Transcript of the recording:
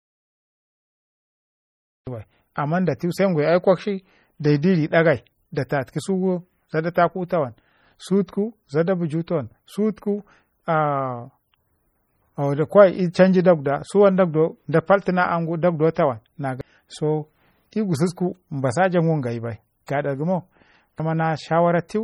kwan bai. Amman da tau se kwa ii aikokshi dayi du ii ri ɗagai da tatiki su gu zada taaku tawan, su wutuku zada bəju tawan, su wutuku kai ii canji dakwda da paltina aam gu su wan dakwdau tawan na So ii gususku mbasa ja ngum gayi bai gaɗa gəmo mana shawara teu